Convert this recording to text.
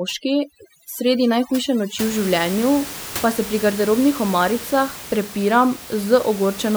moški sredi najhujše noči v življenju, pa se pri garderobnih omaricah prepiram z ogorčeno